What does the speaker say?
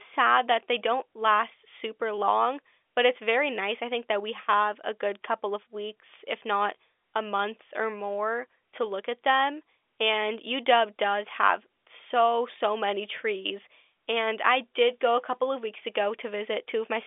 sad that they don't last super long, but it's very nice. I think that we have a good couple of weeks, if not a month or more, to look at them. And UW does have so, so many trees. And I did go a couple of weeks ago to visit two of my